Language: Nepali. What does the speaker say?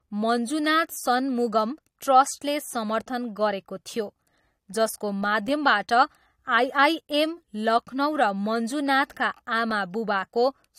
मन्जुनाथ सनमुगम ट्रस्टले समर्थन गरेको थियो जसको माध्यमबाट आइआइएम, लखनऊ र मञ्जुनाथका आमाबुबाको